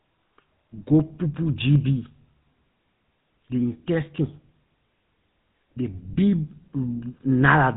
goat- pupu gb, dey intestine ley big knot dah